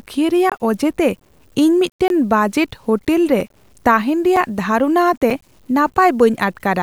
ᱨᱩᱠᱷᱤᱭᱟᱹ ᱨᱮᱭᱟᱜ ᱚᱡᱮᱛᱮ ᱤᱧ ᱢᱤᱫᱴᱟᱝ ᱵᱟᱡᱮᱴ ᱦᱳᱴᱮᱞ ᱨᱮ ᱛᱟᱦᱮᱱ ᱨᱮᱭᱟᱜ ᱫᱷᱟᱨᱚᱱᱟ ᱟᱛᱮ ᱱᱟᱯᱟᱭ ᱵᱟᱹᱧ ᱟᱴᱠᱟᱨᱟ